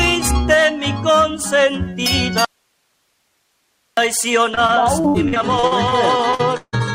fuiste sentida traicionaste mi amor,